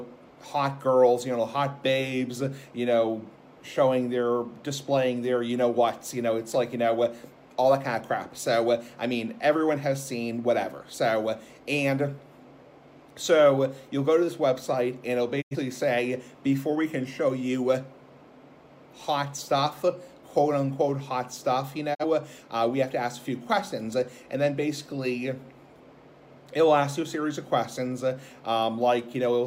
hot girls, you know, hot babes, you know, showing their displaying their you know what's. You know, it's like you know. all that kind of crap. So, I mean, everyone has seen whatever. So, and so you'll go to this website and it'll basically say, before we can show you hot stuff, quote unquote hot stuff, you know, uh, we have to ask a few questions. And then basically, it'll ask you a series of questions uh, um, like you know it'll